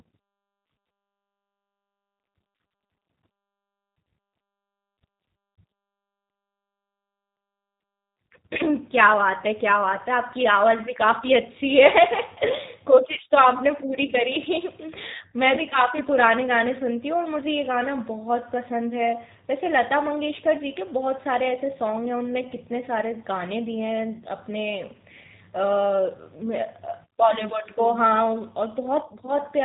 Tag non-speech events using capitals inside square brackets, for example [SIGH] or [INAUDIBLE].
[CLEARS THROAT] क्या बात है क्या बात है आपकी आवाज़ भी काफ़ी अच्छी है [LAUGHS] कोशिश तो आपने पूरी करी [LAUGHS] मैं भी काफ़ी पुराने गाने सुनती हूँ और मुझे ये गाना बहुत पसंद है वैसे लता मंगेशकर जी के बहुत सारे ऐसे सॉन्ग हैं उनने कितने सारे गाने दिए हैं अपने बॉलीवुड को हाँ और बहुत बहुत प्यारे